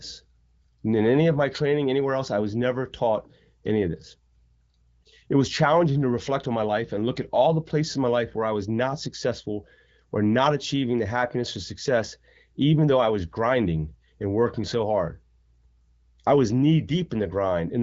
this. And in any of my training anywhere else, I was never taught any of this. It was challenging to reflect on my life and look at all the places in my life where I was not successful or not achieving the happiness or success, even though I was grinding and working so hard. I was knee deep in the grind, in